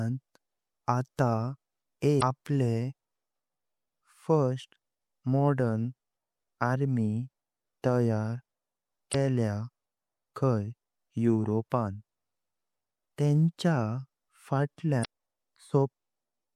आता आपके first modern army तयार केलेया खाई यूरोपान। तेंच्या फाटल्या